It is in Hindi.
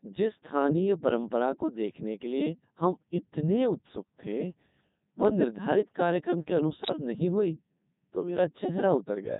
जिस स्थानीय परंपरा को देखने के लिए हम इतने उत्सुक थे, वह निर्धारित कार्यक्रम के अनुसार नहीं हुई तो मेरा चेहरा उतर गया